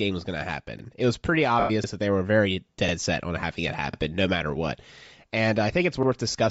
game was going to happen. It was pretty obvious that they were very dead set on having it happen, no matter what. And I think it's worth discussing